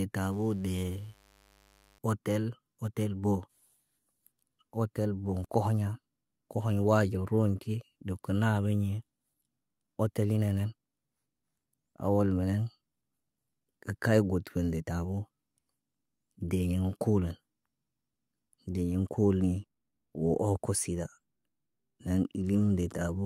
de tabo dee otel otel bo. Otel bo kohoɲa kohoɲ waɟib roon ti deb kə naabeɲe. Otel li nenen owol binen, kay got fende taaboo. Dee ɲenu koolən dee ɲim kooli wo oh kosida. Nen lin de tabo,